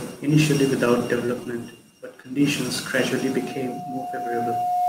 initially without development, but conditions gradually became more favorable.